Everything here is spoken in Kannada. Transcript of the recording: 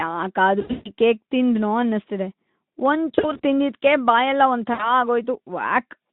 ಯಾಕಾದ್ರೂ ಈ ಕೇಕ್‌ ತಿಂದ್ನೋ ಅನ್ಸ್ತಿದೆ.. ಒಂಚೂರ್ ತಿಂದಿದ್ಕೇ ಬಾಯೆಲ್ಲ ಒಂಥರಾ ಆಗೋಯ್ತು.. ವ್ಯಾಕ್.